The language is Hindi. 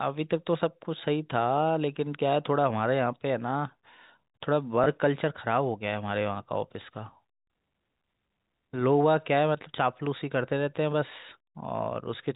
अभी तक तो सब कुछ सही था लेकिन क्या है थोड़ा हमारे यहाँ पे है ना थोड़ा वर्क कल्चर खराब हो गया है हमारे वहाँ का ऑफिस का लोग वह क्या है मतलब चापलूसी करते रहते हैं बस और उसके